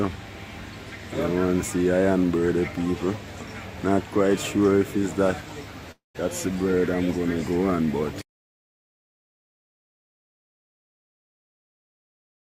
You want to see iron bird the eh, people. Not quite sure if it's that that's the bird I'm gonna go on but